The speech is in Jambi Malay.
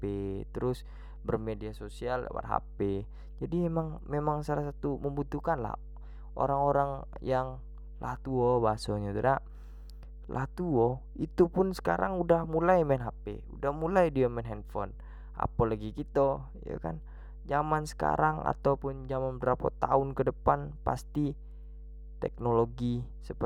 terus bermedia social lewat hp, jadi memang-memang salah satu butuh kan lah orang-orang yang lah tuo bahaso nyo tu dak, lah tuo itu pun sekarang lah mulai main hp lah mulai di main handphone apo lagi kito, yo kan zaman sekarang ataun pun zaman berapo tahun kedepan pasti teknologi